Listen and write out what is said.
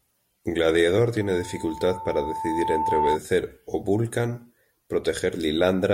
Gladiador tiene dificultad para decidir entre obedecer o Vulcan proteger Lilandra